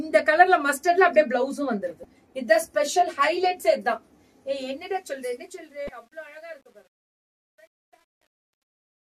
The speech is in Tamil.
இந்த கலர்ல மஸ்டர்ட்ல அப்படியே பிளவுஸும் வந்துருது வித் ஸ்பெஷல் ஹைலைட்ஸ் இதுதான் ஏ என்னடா சொல்ற என்ன சொல்றே அவ்வளவு அழகா இருக்கு பாருங்க ஃபென்டாஸ்டிக்கா இருக்கும் செவன் ஃபிஃப்டி